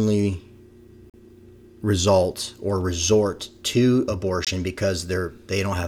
only result or resort to abortion because they're they don't have